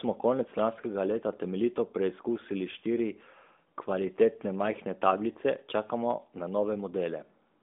smo konec lanskega leta temeljito preizkusili štiri kvalitetne majhne tablice, čakamo na nove modele.